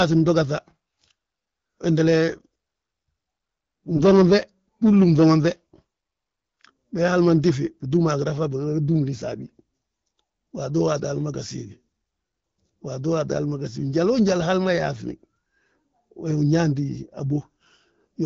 ɓaasi nto gaŧa, wentele nŧonŧe, ɓúulni nŧonŧe, be hali ma ntifi, bitúm a girafa biga túm lísa a bi. Waato waati hal ma ga siigi, waato waati hal ma ga siigi, njaloo njal hal ma yaaŧini, we wi yaanti a bów.